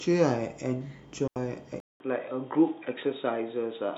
actually I enjoy like a group exercises ah